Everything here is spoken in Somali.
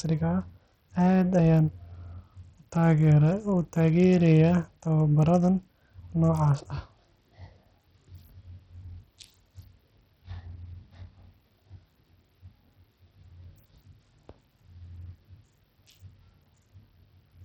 casriga ah. Aad ayaan u taageerayaa tababaradan noocaas ah.